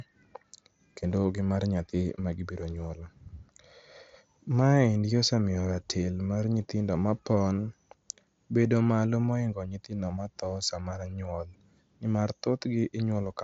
kendo mar nyathi ma gibiro nyuolo. Maendi osemiyo ratil mar nyithindo ma pon, bedo malo moingo nyithindo ma tho sa mar nyuol. Nimar thothgi inyuolo